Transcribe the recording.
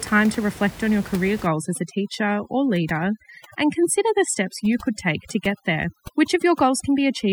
time to reflect on your career goals as a teacher or leader and consider the steps you could take to get there. Which of your goals can be achieved